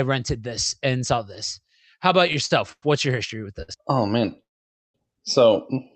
rented this and saw this. How about yourself? What's your history with this? Oh man, so